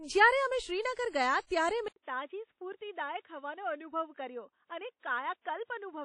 જ્યારે અમે શ્રીનગર ગયા ત્યારે મેં તાજી સ્ફૂર્તિદાયક હવાનો અનુભવ કર્યો અને કાયાકલ્પ અનુભવ્યો.